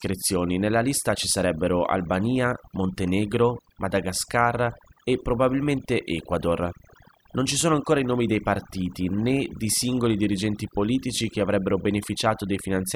indiscrezioni, nella lista ci sarebbero Albania, Montenegro, Madagascar e probabilmente Ecuador. Non ci sono ancora i nomi dei partiti né di singoli dirigenti politici che avrebbero beneficiato dei